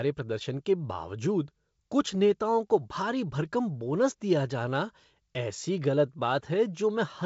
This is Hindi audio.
प्रदर्शन के बावजूद कुछ नेताओं को भारी भरकम बोनस दिया जाना ऐसी गलत बात है जो मैं